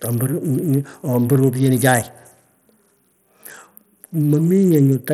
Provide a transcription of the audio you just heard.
ombo roe ombo ropyenichai. Mominye nyu tang